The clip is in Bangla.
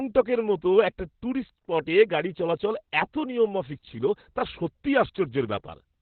গ্যাংটকের মতো একটা টুরিস্ট স্পটে গাড়ি চলাচল এত নিয়মমাফিক ছিল, তা সত্যিই আশ্চর্যের ব্যাপার!